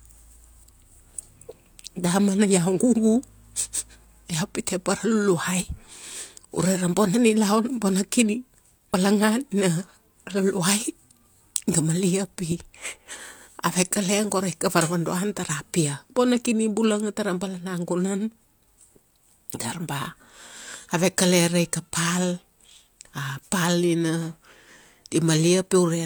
damana iau gugu, iau pite pa ra luluai, ure ra bona nilaun, bona kini, palanga nina ra Luluai iga malia pi, ave kale go raika varvadoan tara pia. Bona kini bulanga tara balana gunan, dar ba ave kale raika pal, a pal nina, di mal pi ure